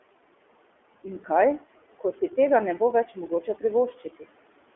In kaj, ko si tega ne bo več mogoče privoščiti?